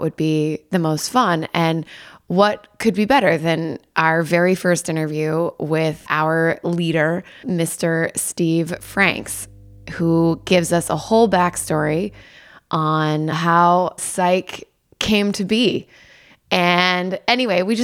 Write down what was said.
would be the most fun? And what could be better than our very first interview with our leader, Mr. Steve Franks, who gives us a whole backstory on how psych came to be. And anyway, we just